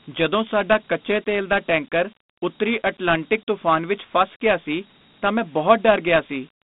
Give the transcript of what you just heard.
ਜਦੋਂ ਸਾਡਾ ਕੱਚੇ ਤੇਲ ਦਾ ਟੈਂਕਰ ਉੱਤਰੀ ਅਟਲਾਂਟਿਕ ਤੂਫਾਨ ਵਿੱਚ ਫਸ ਗਿਆ ਸੀ ਤਾਂ ਮੈਂ ਬਹੁਤ ਡਰ ਗਿਆ ਸੀ।